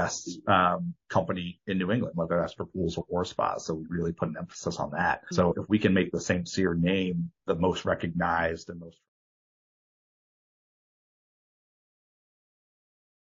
best um, company in New England, whether that's for pools or, spas. So we really put an emphasis on that. Mm-hmm. So if we can make the St. Cyr name the most recognized and most trusted name in New England when it comes to pools and spas. That would be my goal. I know that's